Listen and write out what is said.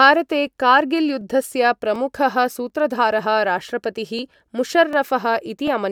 भारते कार्गिल् युद्धस्य प्रमुखः सूत्रधारः राष्ट्रपतिः मुशर्रफः इति